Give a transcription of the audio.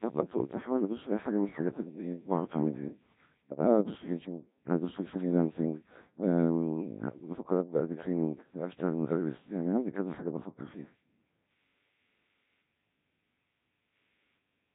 وقلت احاول ادوس في اي حاجه من الحاجات اللي ايه بعرف اعملها يعني ادوس في اليوتيوب ادوس في الفريلانسنج أم، بفكر ابدا ادي تريننج اشتغل مدرس يعني عندي كذا حاجه بفكر فيها